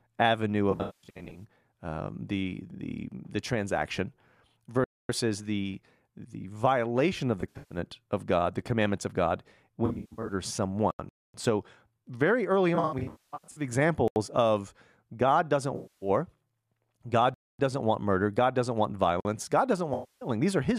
avenue of understanding um, the, the, the transaction versus the, the violation of the covenant of God, the commandments of God, when you murder someone. So, very early on, we have lots of examples of God doesn't war. God doesn't want murder. God doesn't want violence. God doesn't killing. These are his